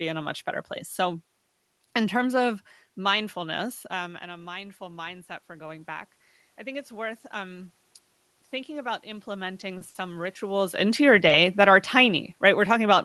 be in a much better place. So in terms of mindfulness um, and a mindful mindset for going back, I think it's worth um, thinking about implementing some rituals into your day that are tiny, right? We're talking about micro